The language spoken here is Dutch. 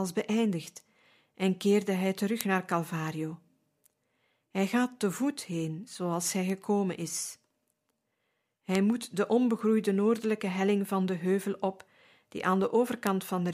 als beëindigd en keerde hij terug naar Calvario. Hij gaat te voet heen, zoals hij gekomen is. Hij moet de onbegroeide noordelijke helling van de heuvel op, die aan de overkant van de